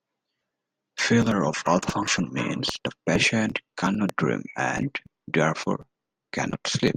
Failure of alpha-function means the patient cannot dream and therefore cannot sleep.